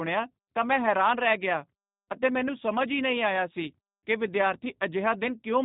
ਸੁਣਿਆ ਤਾਂ ਮੈਂ ਹੈਰਾਨ ਰਹਿ ਗਿਆ ਅਤੇ ਮੈਨੂੰ ਸਮਝ ਹੀ ਨਹੀਂ ਆਇਆ ਸੀ ਕਿ ਵਿਦਿਆਰਥੀ ਅਜਿਹਾ ਦਿਨ ਕਿਉਂ